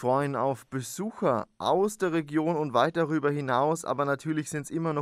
freuen auf Besucher aus der Region und weit darüber hinaus, aber natürlich sind es immer noch